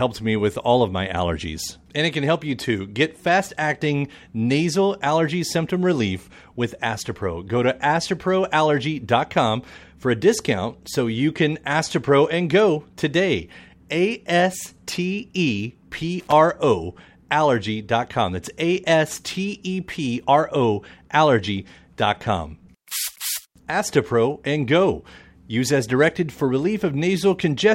helped me with all of my allergies. And it can help you too. Get fast acting nasal allergy symptom relief with Astepro. Go to asteproallergy.com for a discount so you can Astepro and go today. A S T E P R O allergy.com. That's A S T E P R O allergy.com. Astepro and go. Use as directed for relief of nasal congestion,